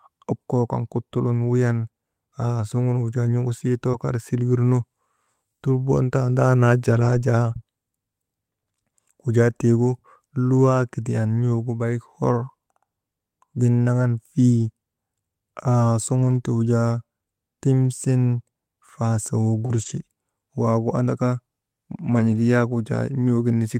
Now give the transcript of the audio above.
okkoo kan kuttulun wuyan aasuŋun wujaa n̰ugusii too kar sil wirnu turbontandaanaa jalaa jaa wujaa tiigu luwaa kidiyan n̰ugu barik horgin naŋan fii aasu ti wujaa timsin faasa wogurchi. Waagu andaka man̰ik yaak wujaa man̰ik yaak wujaa n̰ik yaak wujaa n̰urin nisik